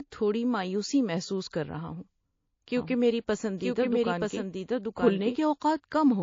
تھوڑی مایوسی محسوس کر رہا ہوں کیونکہ میری پسندیدہ دکان کے کھلنے کے اوقات کم ہو